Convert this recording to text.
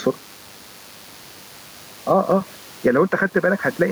اه اه يعني لو انت خدت بالك هتلاقي